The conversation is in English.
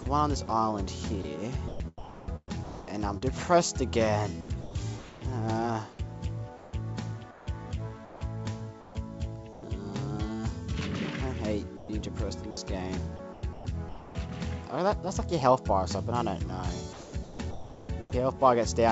one on this island here. And I'm depressed again. It's like your health bar or something, I don't know. If your health bar gets down,